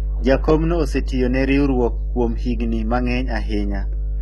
jakomno osetiyone riwruok kuom higni mang'eny ahinya